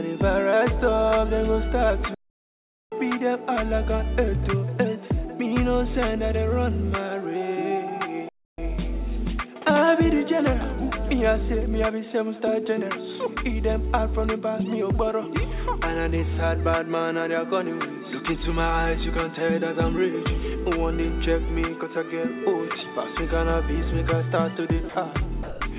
if I rise up, then go start to Beat them all like an 8 to 8. Me no send that they run my race general. Me I say, me I be seven star general. So eat them out from the back, me a borrow. And I this hard bad man and they're gonna waste. Look into my eyes, you can tell that I'm raging. want to check me, cause I get OT. Pass me cannabis, make I start to the eye.